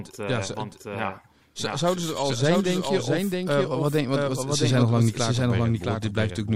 ja ze, eh, ja. Zouden ze er al zijn, denk je? Of eh, wat denk, want, wat, ze zijn nog lang niet klaar toch bij Red Bull?